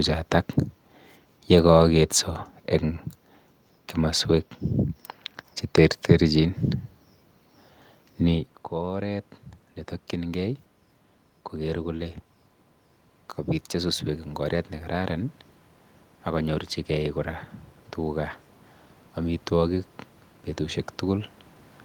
tuchatak yekaaketso eng komaswek cheterterchin. Ni ko oret netokchingei koker kole kapityo suswek eng oret nekararan akonyorchigei kora tuga amitwokik betushek tugul